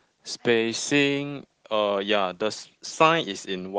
spacing uh ya the s~ sign is in